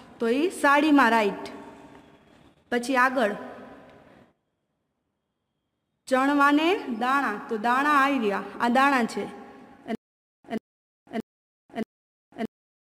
તો એ સાડીમાં રાઈટ પછી આગળ ચણવાને દાણા તો દાણા આવી રહ્યા આ દાણા છે અને